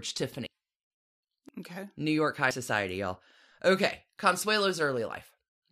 Tiffany. Okay. New York High Society, y'all. Okay. Consuelo's early life.